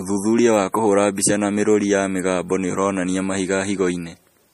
ũthuthuria wa kũhũra mbica na mĩrũri ya mĩgambo nĩũronania mahiga higo-inĩ